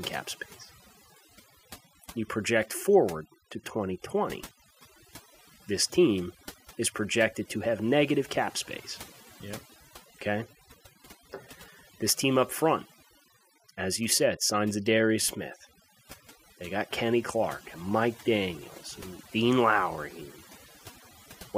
cap space. You project forward to 2020. This team is projected to have negative cap space. Yep. Okay. This team up front, as you said, signs Za'Darius Smith. They got Kenny Clark and Mike Daniels and Dean Lowry. And,